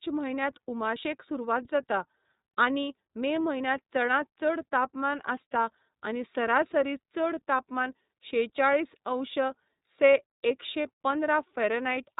म्हयन्यांत उमाशेक सुरवात जाता, आनी मे म्हयन्यांत चडांत चड तापमान आसता आनी सरासरी चड तापमान शेचाळीस अंश से एकशे पंदरा फाँरेनहाइट